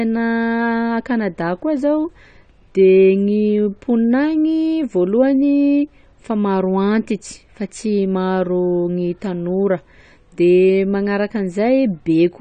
a- Kanada koa zao de gny mponina agny voalohany fa maro antitsy fa tsy maro gny tanora, de magnaraka an'izay be